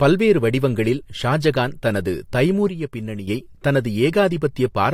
பல்வேறு வடிவங்களில், ஷாஜகான் தனது தைமூரிய பின்னணியை தனது ஏகாதிபத்திய